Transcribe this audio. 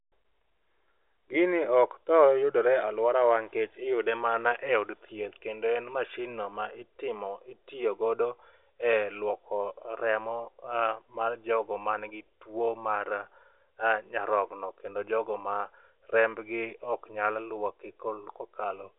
Gini ok thor yudore e alworawa nikech iyude mana e od thieth kendo en masinno ma itiyo godo e lwoko remo mar jogo manigi tuwo mar nyarogno kendo jogo ma rembgi ok nyal lwoki kokalo